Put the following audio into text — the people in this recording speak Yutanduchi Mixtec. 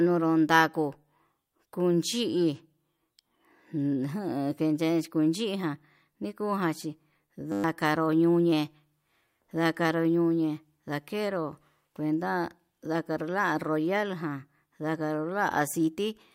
janduro nrakuu kuchiin junda'a yekunchia nikujanchí, ndakaro ñuñe ndakanro nuñe ndakero kuenda nakanda royal ján ndakanroda aciti